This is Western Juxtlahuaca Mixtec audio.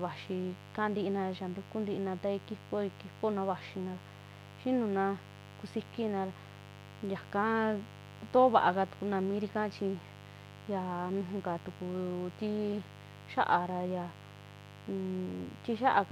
vaxi kaa ntiina, xaa ntuku ntina ta equipo, equipona vaxina xinuna kusikina yakaa kutoovaka tukuna miri ika chi ya nuju kaa tukuu tii xia'a ra, un tii xia'a